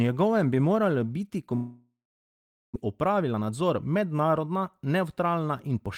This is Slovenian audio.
njegovem bi morala biti opravila nadzor, mednarodna, nevtralna in